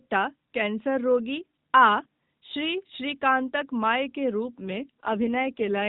एकटा कैंसर रोगी आ श्री श्रीकान्तक माय के रूपमे अभिनय कयलनि।